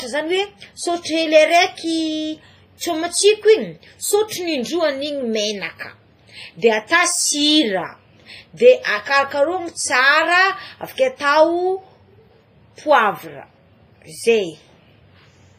zagny hoe sotro hely araiky tsôha matsiko igny sotro indroa an'igny ny menaka de atao sira de karokarogna tsara avekeo atao poavra zegny.